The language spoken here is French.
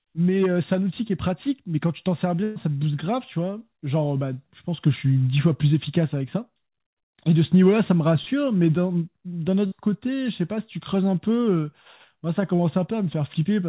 Mais euh, c'est un outil qui est pratique, mais quand tu t'en sers bien, ça te booste grave, tu vois. Genre, bah, je pense que je suis dix fois plus efficace avec ça. Et de ce niveau-là, ça me rassure, mais d'un d'un autre côté, je sais pas, si tu creuses un peu, euh, moi ça commence un peu à me faire flipper